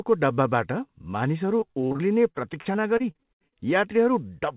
डब्बाबाट मानिसहरू ओर्लिने प्रतीक्षा नगरी यात्रीहरू